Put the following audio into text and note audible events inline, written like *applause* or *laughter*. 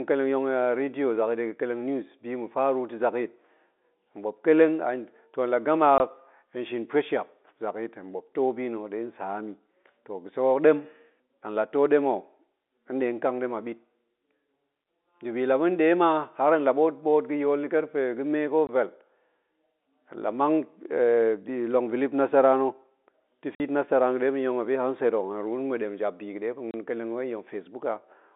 ƙleleng yong ni a radio de ga̱ keleng bi ga̱ faru ta̱ zakyit. hen ɓuop ƙelen, *hesitation* to la gama hok, hen shin pueshap zakyit hen ɓuop to bi na̱ ɗe hen saam i. to ga̱ sek hok ɗem, hen la to bi na̱ ho, hen ɗe ƙang ɗem a ɓit. ndibi la ba̱ ɗe ma, haar la ɓoot-ɓoot ga̱ yool i karfe ga̱me ko vel, la mang *hesitation* longvilip nasara na̱, ta̱fit nasara ga̱ ɗe muop yong handset ho, hen ruu ma̱ɗem jap bi ga̱ ɗe muop ƙeleng wai facebook a,